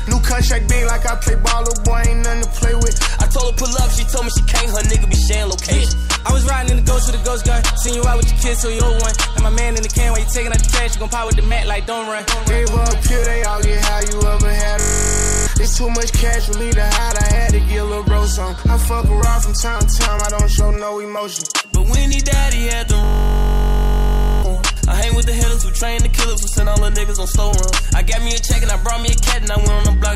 New contract big like I play ball, little boy ain't nothing to play with. I told her pull up, she told me she can't, her nigga be sharing location. Yeah. I was riding in the ghost with a ghost gun. Seen you out with your kids, so you old one. And my man in the can, while you taking out the trash. you gon' pop with the mat like don't run. People up here, they all get how you ever had It's too much cash for me to hide. I had to get a little bro some. I fuck around from time to time. I don't show no emotion. But when he died, he had the for him. I hang with the hitters who train the killers who send all the niggas on slow runs. I got me a check and I brought me a cat and I went on the block